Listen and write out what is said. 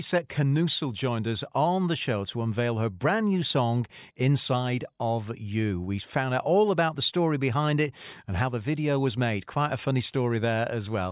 Raisa Knusel joined us on the show to unveil her brand new song, Inside of You. We found out all about the story behind it and how the video was made. Quite a funny story there as well.